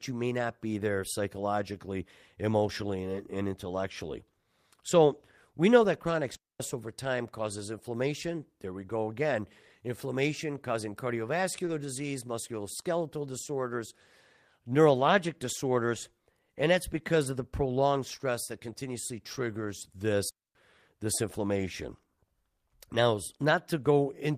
you may not be there psychologically, emotionally, and, and intellectually. So we know that chronic stress over time causes inflammation. There we go again. Inflammation causing cardiovascular disease, musculoskeletal disorders, neurologic disorders and that's because of the prolonged stress that continuously triggers this, this inflammation. Now, not to go